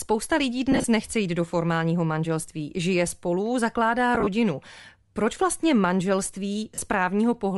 Spousta lidí dnes nechce jít do formálního manželství, žije spolu, zakládá rodinu. Proč vlastně manželství z právního pohledu